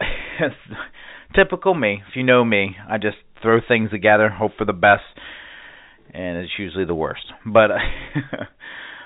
typical me. If you know me, I just throw things together, hope for the best and it's usually the worst. But